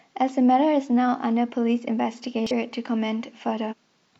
as the matter is now under police investigation appropriate to comment further